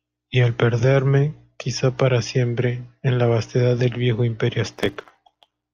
y al perderme, quizá para siempre , en la vastedad del viejo Imperio Azteca